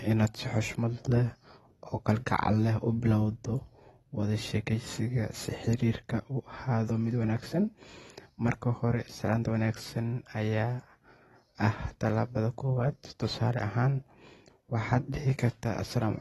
inaad si xushmad leh oo kalgacal leh u bilowdo wada sheekaysiga si xiriirka u ahaado mid wanaagsan. Marka hore, salaanta wanaagsan ayaa ah tallaabada koowaad, tusaale ahaan waxaad dhihi kartaa “Asc